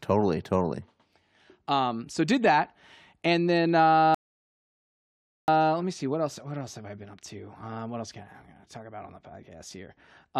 Totally, totally. Um, so did that, and then uh, let me see what else. What else have I been up to? Um, what else can I, I'm gonna talk about on the podcast here?